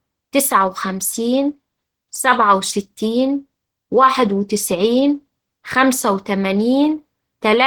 تسعة وخمسين سبعة وستين واحد وتسعين خمسة وتمانين تلاتة